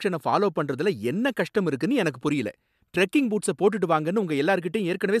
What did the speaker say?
follow பண்றதுல என்ன கஷ்டம் இருக்குனு எனக்கு புரியல, டிரெக்கிங் பூட்ஸ போட்டுட்டு வாங்கன்னு உங்க எல்லார்கிட்டயும் ஏற்கனவே